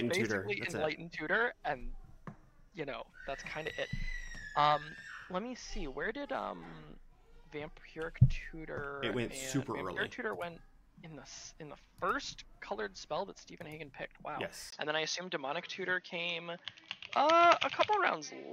Tutor. That's Enlightened it. Tutor, and you know that's kind of it. Um, let me see. Where did um, Vampiric Tutor? It went super Vampiric early. Tutor went in the in the first colored spell that Stephen Hagen picked. Wow. Yes. And then I assume demonic tutor came uh, a couple rounds